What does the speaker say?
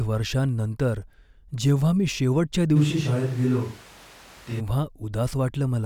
वर्षांनंतर जेव्हा मी शेवटच्या दिवशी शाळेत गेलो, तेव्हा उदास वाटलं मला.